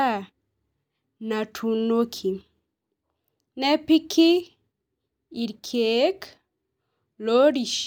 natunoki. Nepiki irkeek lorishie